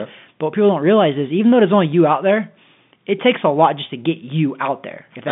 yep. but what people don't realize is even though there's only you out there it takes a lot just to get you out there if that